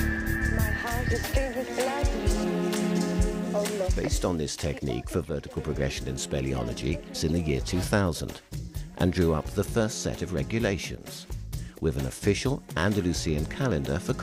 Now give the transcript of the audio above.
Oh, Based on this technique for vertical progression in speleology in the year 2000 and drew up the first set of regulations with an official Andalusian calendar for